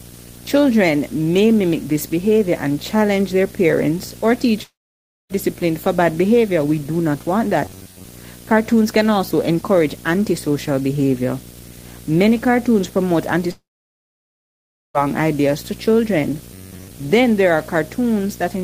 Children may mimic this behavior and challenge their parents or teachers disciplined for bad behavior. We do not want that. Cartoons can also encourage antisocial behavior. Many cartoons promote antisocial wrong ideas to children. Then there are cartoons that